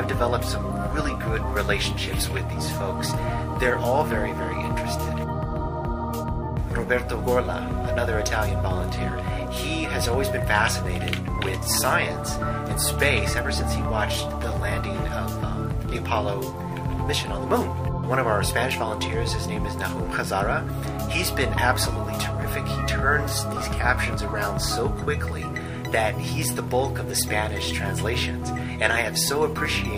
developed some really good relationships with these folks. They're all very, very interested. Roberto Gorla, another Italian volunteer, he has always been fascinated with science and space ever since he watched the landing of um, the Apollo mission on the moon. One of our Spanish volunteers, his name is Nahum Hazara, he's been absolutely turns these captions around so quickly that he's the bulk of the Spanish translations. And I have so appreciated